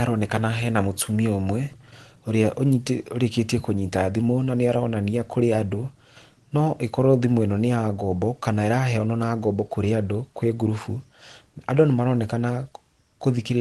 haronekana hena mũtumia ũmwe, ũrĩa ũrĩkĩtie kũnyita thimũ, na nĩ aronania kũrĩ andũ. No ĩkorwo thimũ ĩno nĩ ya ng'ombo, kana ĩraheanwo na ngombo kũrĩ andũ kwĩ ngurubu, andũ nĩ maronekana kũthikĩrĩria